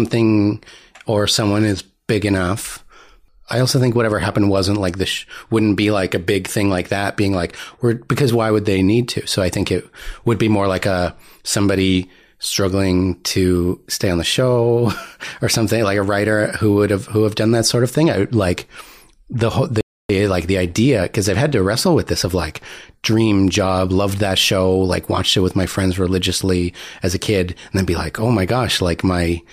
something or someone is big enough I also think whatever happened wasn't like this sh- wouldn't be like a big thing like that being like we're because why would they need to? So I think it would be more like a somebody struggling to stay on the show or something like a writer who would have who have done that sort of thing. I like the whole the like the idea because I've had to wrestle with this of like dream job, loved that show, like watched it with my friends religiously as a kid, and then be like, oh my gosh, like my